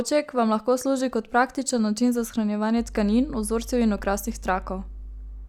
kovček vam lahko služi kot praktičen način za shranjevanje tkanin, vzorcev in okrasnih trakov.